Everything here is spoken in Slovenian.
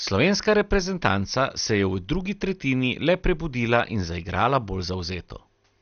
Slovenska reprezentanca se je v drugi tretjini le prebudila in zaigrala bolj zavzeto.